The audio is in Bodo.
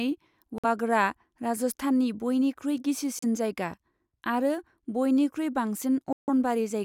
वागड़आ राजस्थाननि बयनिख्रुइ गिसिसिन जायगा, आरो बयनिख्रुइ बांसिन अरनबारि